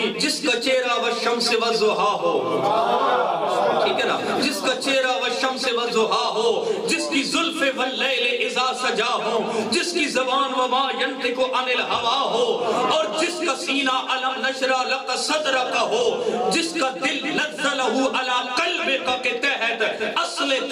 जिसका चेहरा व शम से वजुहा हो ठीक है ना जिसका चेहरा व शम से वजुहा हो जिसकी जुल्फे व लैले इजा सजा हो जिसकी जबान व मा यंत्र को अनिल हवा हो और जिसका सीना अलम नशरा लक सदर का हो जिसका दिल लज्जलहु अला कल्बे का के तहत असल